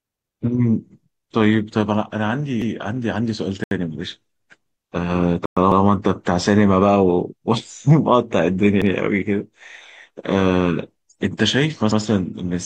مم. طيب طيب انا انا عندي عندي عندي سؤال تاني معلش آه طالما انت بتاع سينما بقى و- ومقطع الدنيا قوي كده آه، انت شايف مثلا ان